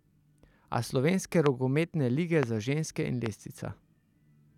A slovenske rokometne lige za ženske in lestvica.